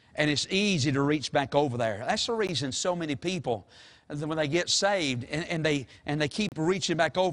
and it's easy to reach back over there. That's the reason so many people, when they get saved and, and they, and they keep reaching back over